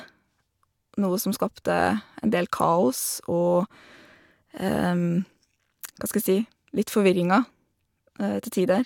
Noe som skapte en del kaos og, hva skal jeg si, litt forvirringer til tider.